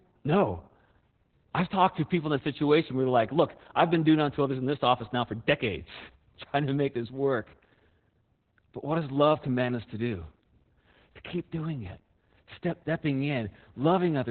No. I've talked to people in that situation where they're like, look, I've been doing unto others in this office now for decades, trying to make this work. But what does love command us to do? To keep doing it, stepping in, loving other